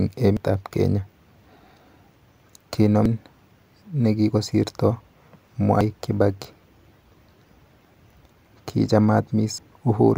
en emet ap Kenya. Kinomchin ne kikosirta Mwai Kibaki. Kichamat missing' Uhuru